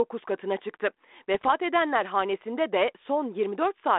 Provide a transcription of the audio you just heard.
9 katına çıktı. Vefat edenler hanesinde de son 24